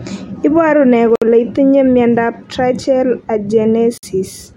Iporu ne kole itinye miondap Tracheal agenesis?